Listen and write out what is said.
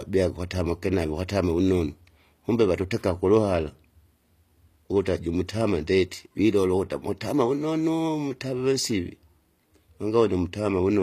bia kwatamake navo ukatama wunonu. Kumbe watuteka kuluhara ukutaji matama ndeti. wilola ukuta mutama vunonu mutama vansivi, ungawone mtama wunonu